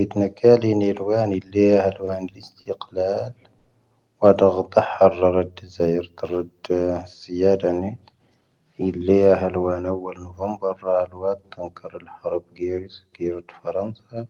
ⵏⴰⴽⴰⵍⵉ ⵏⵉⵔⵡⴰⵏⵉ ⵍⵉⵢⴰⵀⴻⵍⵡⴰⵏⵉ ⵍⵉⵙⵜⵢⵇⵍⴰⵍ. ⵡⴰ ⴷⴰⴳⵀⵣⴰⵀⴰⵔⴰⴷ ⴷⵣⴰⵢⵔⵜⵔⴻⴷ ⵙⵉⵢⴰⴰⴷ ⴰⵏⵉⵜ. ⵀⵉⵀⵉⵍⴰⵏⵉ ⵍⵉⵢⴰⵀⴻⵍⵡⴰⵏⵉ ⴰⵡⴰⵍ ⵏvoⵎⴱⴰⵔ ⵔⴰⵍⵡⴰ ⵜⴰⵏⴽⴰⵔ ⴰⵍ ⵀⴰⵔⴱ ⴳⴻⵉⵔoⵜ ⴼⴰⵔⵔⴰⵏⵣⴰⴱ. ⵀⵉⵀⵉⵍⴰⵏⵉ